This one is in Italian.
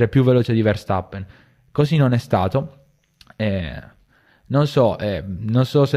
più veloce di Verstappen. Così non è stato. Eh, non, so, eh, non so se